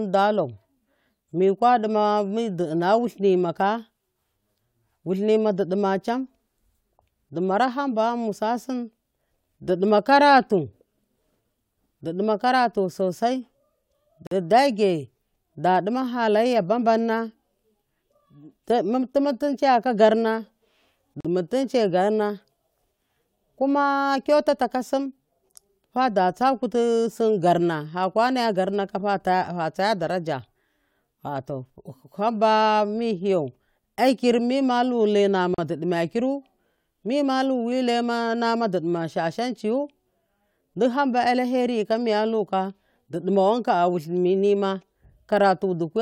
munda lu mukwa duma midu ina wihnimaka wilinima du duma chamdu mara hamba yamusa sun duɗuma karatu sosai du dage da duma haleya ba banna tumu tuneyaka garna du mutunce garna kuma kyautakasim fada tsa kutu sim garna fakanaya garna fada tsaya daraja wato hamba mi hiyau akir mimalu wi lainama du duma shashanciyu du hamba alherika miyalukkau duɗuma wanka a wulimi nima karatu du kuya